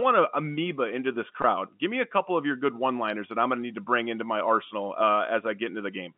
want to amoeba into this crowd give me a couple of your good one liners that i'm going to need to bring into my arsenal uh, as i get into the game